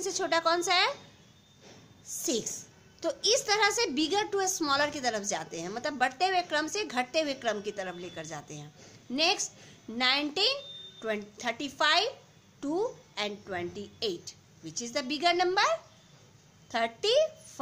से छोटा कौन सा है सिक्स तो इस तरह से बिगर टू ए स्मॉलर की तरफ जाते हैं मतलब बढ़ते हुए क्रम से घटते हुए क्रम की तरफ लेकर जाते हैं next nineteen twenty thirty five two and twenty eight which is the bigger number thirty